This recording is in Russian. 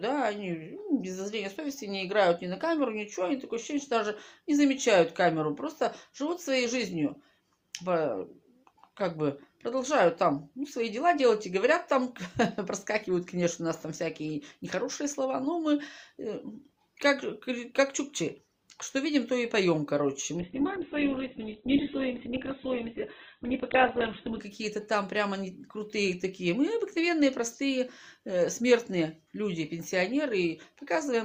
да, они ну, без зазрения совести не играют ни на камеру, ничего, они такое ощущение, что даже не замечают камеру, просто живут своей жизнью как бы продолжают там ну, свои дела делать и говорят там, проскакивают, конечно, у нас там всякие нехорошие слова, но ну, мы э, как, как чукчи. Что видим, то и поем, короче. Мы снимаем свою жизнь, мы не, рисуемся, не красуемся, мы не показываем, что мы какие-то там прямо не крутые такие. Мы обыкновенные, простые, э, смертные люди, пенсионеры. И показываем